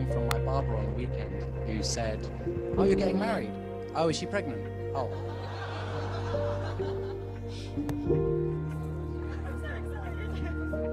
from my barber on the weekend, who said, oh, you're getting married. Oh, is she pregnant? Oh,